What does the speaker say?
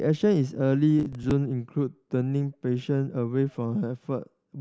action is early June include turning patient away from